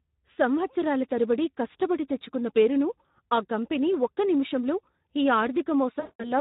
సంవత్సరాల తరబడి కష్టబడి తెచ్చుకున్న పేరును ఆ కంపెనీ ఒక్క నిమిషంలో ఈ ఆర్ధిక మోసాల వల్ల